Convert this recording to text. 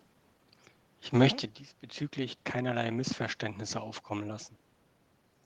Ich möchte diesbezüglich keinerlei Missverständnisse aufkommen lassen.